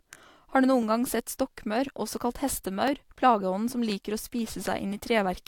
Har du noen gang sett stokkmaur, også kalt hestemaur , plageånden som liker å spise seg inn i treverket?